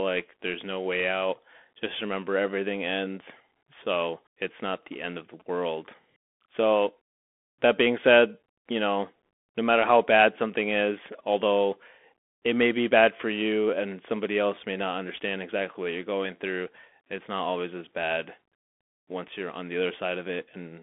like there's no way out, just remember everything ends. So it's not the end of the world. So, that being said, you know, no matter how bad something is, although it may be bad for you and somebody else may not understand exactly what you're going through, it's not always as bad once you're on the other side of it. And